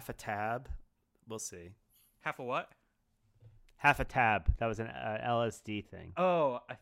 a tab. We'll see. Half a what? Half a tab. That was an uh, LSD thing. Oh, I